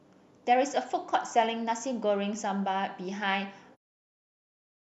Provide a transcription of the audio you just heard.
there is a food court selling Nasi Goreng Sambal behind Artie's house